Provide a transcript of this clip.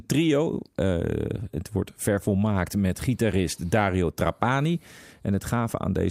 trio. Eh, het wordt vervolmaakt met gitarist Dario Trapani. En het gave aan deze